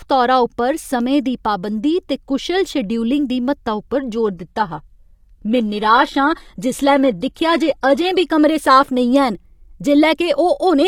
तौरा उप्पर समें दी पाबंदी ते कुशल शेड्यूलिंग दी म्हत्ता उप्पर जोर दित्ता हा, में निराश आं जिसलै में दिक्खेआ जे अजें बी कमरें साफ नेईं हैन, जेल्लै के ओह् होने